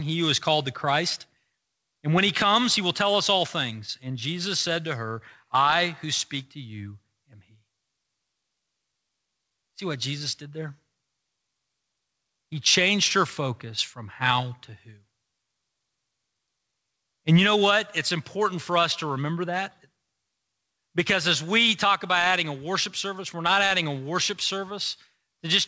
he who is called the Christ. And when he comes, he will tell us all things. And Jesus said to her, I who speak to you am he. See what Jesus did there? He changed her focus from how to who. And you know what? It's important for us to remember that because as we talk about adding a worship service, we're not adding a worship service to just